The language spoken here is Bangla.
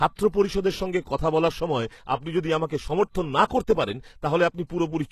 ছাত্র পরিষদের সঙ্গে কথা বলার সময় আপনি যদি আমাকে সমর্থন না করতে পারেন, তাহলে আপনি পুরোপুরি